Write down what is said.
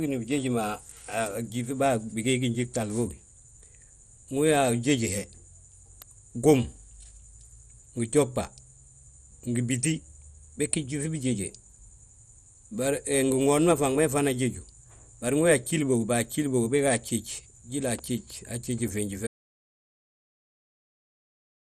gíni bijéji ma, a gyíŧi ma, bàa bigii ginji gtahli bógi, ndu uyaa ajéj he, gom, gijoɓa, ngi bíti, bégí gyíŧi bijéje, ngi ŋooni faŋ ma he fana jéju. Bari baa gjíli bógi, begaa jjéj, jílaa jjéj, ajéj fiinji